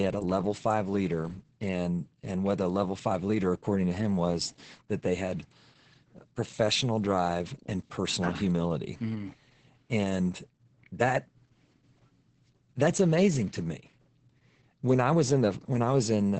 had a level five leader and and what a level five leader according to him was that they had professional drive and personal ah. humility mm. and that that's amazing to me. When I was in the when I was in